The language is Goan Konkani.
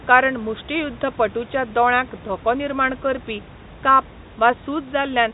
कारण मुष्टियुध्दपटूच्या दोळ्यांक धोको निर्माण करपी काप वा सुज जाल्ल्यान